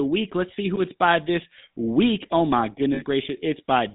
the week. Let's see who it's by this week. Oh my goodness gracious, it's by